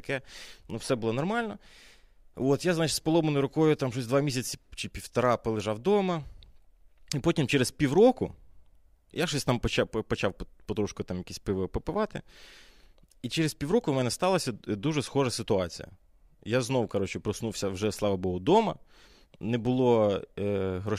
таке. Ну, все було нормально. От я, значить, з поломаною рукою там щось два місяці чи півтора полежав вдома. І потім через півроку я щось там почав почав потрошку там якісь пиво попивати. І через півроку в мене сталася дуже схожа ситуація. Я знов, коротше, проснувся вже, слава Богу, вдома. Не було е,